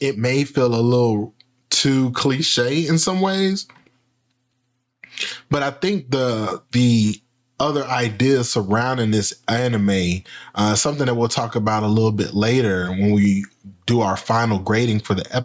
it may feel a little too cliche in some ways but i think the the other ideas surrounding this anime uh, something that we'll talk about a little bit later when we do our final grading for the